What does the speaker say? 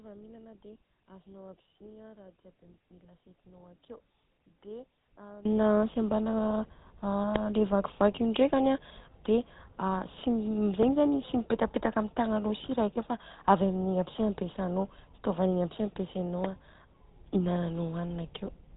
reva mihinana a dia azonô aby si a raha jiaby amboniny lasestinô akeo. Dia amina antsy ambana le vakivaky io ndrekany an dia tsimb zegny zany izy tsy mipetapetaka amin'ny tagnanô si raha io akeo fa avy aminigny aby si ampiasainô, fitaovana igny aby si ampiasainô inananô hanina akeo.